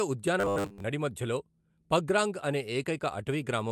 ఉద్యానవనం నడి మధ్యలో పగ్రాంగ్ అనే ఏకైక అటవీ గ్రామం